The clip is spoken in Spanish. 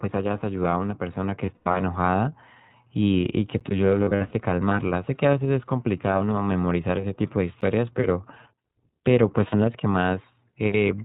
pues hayas ayudado a una persona que estaba enojada y, y que tú yo lograste calmarla. Sé que a veces es complicado no memorizar ese tipo de historias, pero pero pues son las que más eh,